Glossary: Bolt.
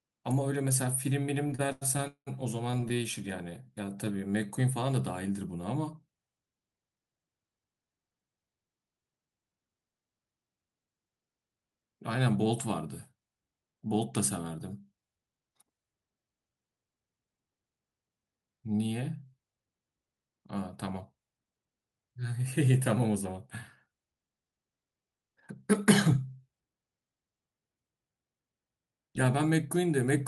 Ama öyle mesela film bilim dersen o zaman değişir yani. Ya tabii McQueen falan da dahildir buna ama aynen Bolt vardı. Bolt da severdim. Niye? Aa tamam. Tamam o zaman. Ya ben McQueen de McQueen